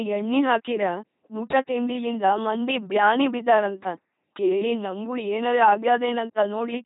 ಯಣ್ಣಿಹಾಕಿರ ಊಟಾತಿಂಡಿಲಿಂದ ಮಂದಿ ಬ್ಯಾನಿ ಬಿದ್ದಾರಂತ ಕೇಳಿ ನಂಗೂ ಏನರೆ ಆಗ್ಯಾದೇನಂತ ನೋಡ್ಲಿಕ್ಕಿ